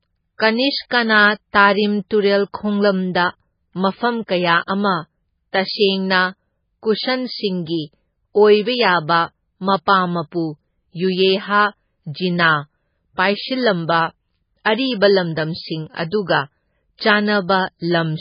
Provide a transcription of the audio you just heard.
ꯀꯅꯤꯁꯀꯥꯅꯥ ꯇꯥꯔꯤꯝ ꯇꯨꯔꯦꯜ ꯈꯣꯡꯂꯝꯗ ꯃꯐꯝ ꯀꯌꯥ ꯑꯃ ꯇꯁꯦꯡꯅ, ꯀꯨꯁꯟꯁꯤꯡꯒꯤ ꯑꯣꯏꯕ ꯌꯥꯕ ꯃꯄꯥ ꯃꯄꯨ ꯌꯨꯌꯦꯍ ꯓꯤꯅꯥ ꯄꯥꯏꯁꯤꯜꯂꯝꯕ ꯑꯔꯤꯕ ꯂꯝꯗꯝꯁꯤꯡ ꯑꯗꯨꯒ ꯆꯥꯟꯅꯕ ꯂꯝꯁꯤꯡ